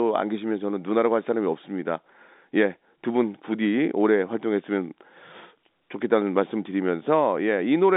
안 계시면 저는 누나라고 할 사람이 없습니다. 예, 두 분 부디 오래 활동했으면 좋겠다는 말씀드리면서 예, 이